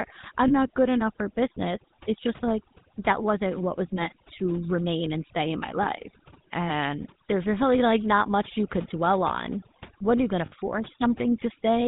I'm not good enough for business. It's just like that wasn't what was meant to remain and stay in my life. And there's really like not much you could dwell on. What are you going to force something to stay?